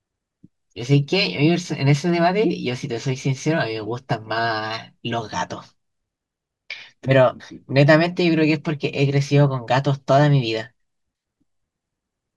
Yo sé que a mí perso- en ese debate, yo si te soy sincero, a mí me gustan más los gatos. Pero netamente yo creo que es porque he crecido con gatos toda mi vida.